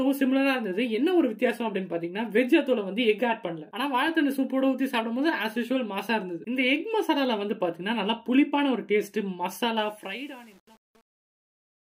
அத்தவும் இருந்தது இருந்தது என்ன ஒரு வித்தியாசம் அப்படின்னு பாத்தீங்கன்னா வெஜ் அத்தோல வந்து எக் ஆட் பண்ணல ஆனா வாழைத்தண்டு சூப்போட ஊத்தி சாப்பிடும்போது ஆஸ் யூஷுவல் மாசா இருந்தது இந்த எக் மசாலால வந்து பாத்தீங்கன்னா நல்லா புளிப்பான ஒரு டேஸ்ட் மசாலா ஃப்ரைட் ஆனியன்ஸ் எல்லாம் போட்டு சாப்பிடுறதுக்கே